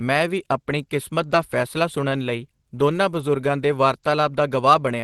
ਮੈਂ ਵੀ ਆਪਣੀ ਕਿਸਮਤ ਦਾ ਫੈਸਲਾ ਸੁਣਨ ਲਈ ਦੋਨਾਂ ਬਜ਼ੁਰਗਾਂ ਦੇ ਵਾਰਤਾਲਾਪ ਦਾ ਗਵਾਹ ਬਣਿਆਂ.